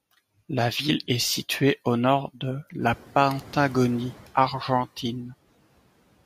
La ville est située au nord de la Patagonie argentine.